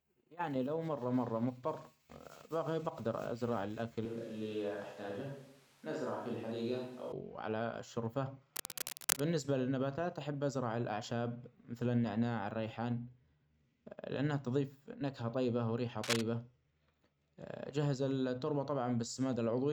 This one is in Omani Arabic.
يعني لو مرة مرة مضطر ، بقدر أزرع الأكل اللي أحتاجه نزرع في الحديجة أو علي الشرفة ، بالنسبة للنباتات أحب أ|زرع الأعشاب مثل النعناع ، الريحان لأنها تظيف نكهه طيبة وريحة طيبة أجهز ال-التربة طبعا بالسماد العضوي